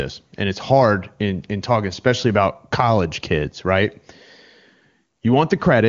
this, and it's hard in, in talking, especially about college kids, right? You want the credit,